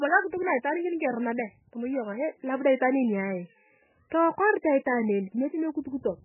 akituk na itaan kangini karuno dae tama iyong itaan enia labda keokarit ayong itaan en. kime chane ekutuktuk.